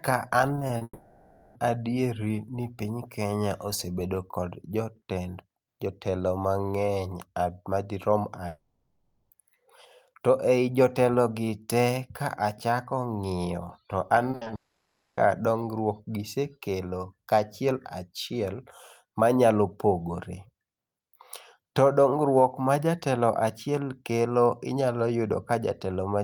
eneno adieri ni piny Kenya osebedo kod jotelo mange'ny madirom to e hi jotelogite ka achako ngi'yo to aneno ka dung'ruokgi gisekelo kachiel, kachiel manyalo pogore, to dongruok ma jatelo achiel kelo inyalo yudo ka jatelo